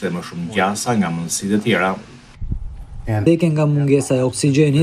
më shumë gjasa nga mundësitë e tjera. vdekjen nga mungesa e oksigjenit?